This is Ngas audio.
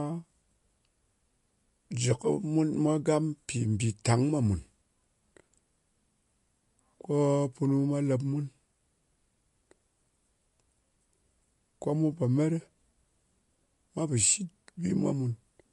jɨ kɨ mun. Mwa gam pì mbì tang mwa mùn. Ko punu mwa lep mun, ko mu po met ɗɨ. Mwa pò shit kɨ bi mwa mùn.